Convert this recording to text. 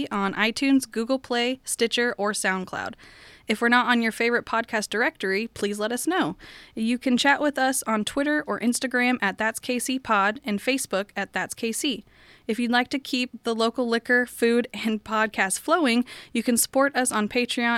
on iTunes, Google Play, Stitcher, or SoundCloud. If we're not on your favorite podcast directory, please let us know. You can chat with us on Twitter or Instagram at That's KC Pod and Facebook at That's KC. If you'd like to keep the local liquor, food, and podcast flowing, you can support us on Patreon